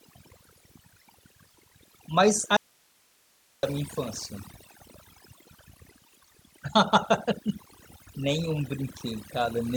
Mas da minha infância? Nenhum brinquedo, cara,